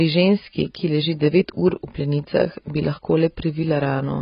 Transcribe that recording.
Pri ženski, ki leži devet ur v plenicah, bi lahko le previla rano